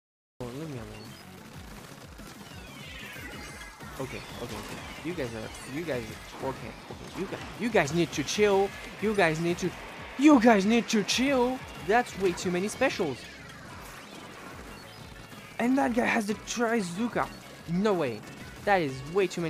alone, leave me alone. Okay, okay, okay. You guys are, you guys, okay, okay. You guys, you guys need to chill. You guys need to, you guys need to chill. That's way too many specials. And that guy has the Trizooka. No way. That is way too many